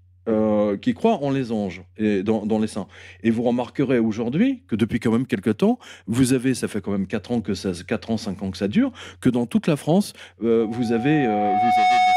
euh, qui croient en les anges et dans, les saints. Et vous remarquerez aujourd'hui que depuis quand même quelques temps, vous avez, ça fait quand même 4 ans, que ça, 4 ans 5 ans que ça dure, que dans toute la France, euh, vous, avez, euh, vous avez des